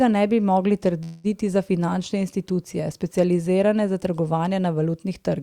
ne bi mogli trditi za finančne institucije, specializirane za trgovanje na valutnih